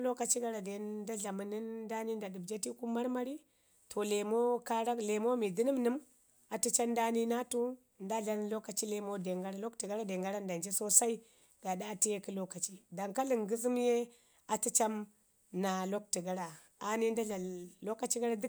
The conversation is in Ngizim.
lokaci gara den nda dlamu nən nda ni nda ɗəɓjatu ii kunu marmari. To lemo karak lemo mi dənəmnəm atu cam nda ni naa atu nda dlam lokaci lemo den gara lakwtu gara den garan nda cu sosai gaaɗa otu ye kə lokaci. Dankalin ngəzəm ye atu cam naa lakwtu gara. Aa ni da dlam l lokaci gara dək